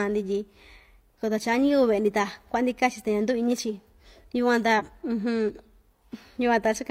maa‑ndi tyi koto chaa ñiyɨvɨ ve'e‑ndi ta kua'a‑ndi kachi‑chi ta ñanduu iñi‑chi yukuan ta yukuan ta